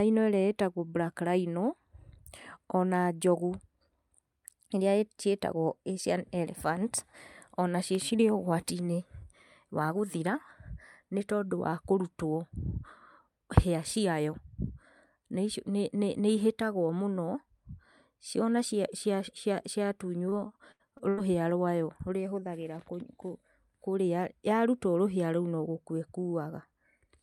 Rhino ĩrĩa ĩtagwo black rhino ĩtagwo ona njogu iria ciĩtagwo asian elephant, ona cio ciĩ ũgwatinĩ wa gũthira, nĩtondũ wa kũrutwo hĩa ciayo. Nĩ nĩ nĩ ihĩtagwo mũno, ciona cia, cia ciatunyuo rũhĩa rũaya rũrĩa ĩhũthagĩra kũ kũ kũrĩa, yarutwo rũhĩa rũu no gũkua ĩkuaga.